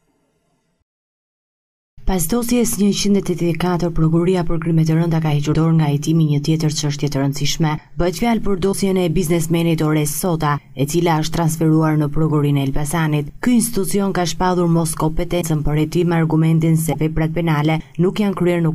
Pas dosjes 184, prokuroria për krimet e rënda ka hequr dorë nga hetimi një tjetër çështje të rëndësishme. Bëhet fjalë për dosjen e biznesmenit Ores Sota, e cila është transferuar në Prokurinë e Elbasanit. Ky institucion ka shpallur mos kompetencën për hetim argumentin se veprat penale nuk janë kryer në